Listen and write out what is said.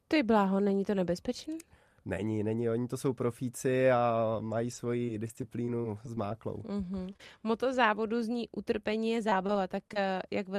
Ty bláho, není to nebezpečné? Není, není, oni to jsou profíci a mají svoji disciplínu s máklou. Mm-hmm. Moto závodu zní utrpení je zábava, tak eh, jak